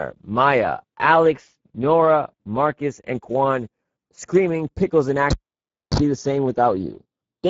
Maya, Alex, Nora, Marcus, and Kwan. Screaming Pickles in Action be the same without you.